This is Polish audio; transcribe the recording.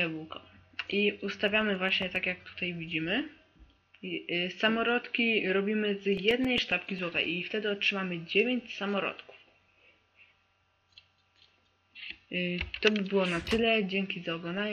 jabłko. I ustawiamy właśnie tak, jak tutaj widzimy. Y, samorodki robimy z jednej sztabki złota i wtedy otrzymamy 9 samorodków. Y, to by było na tyle. Dzięki za oglądanie.